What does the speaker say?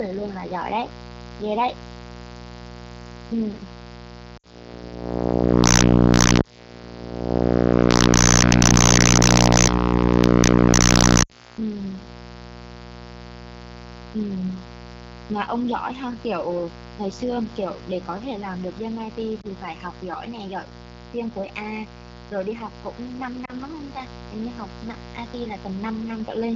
về luôn là giỏi đấy ghê đấy ừ, ừ, ừ. mà ông giỏi ha kiểu ngày xưa kiểu để có thể làm được dân IT thì phải học giỏi nè giỏi chuyên khối A rồi đi học cũng 5 năm đúng không ta hình như học năm- IT là tầm 5 năm trở lên